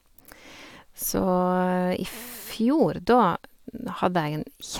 Så i fjor, da hadde jeg en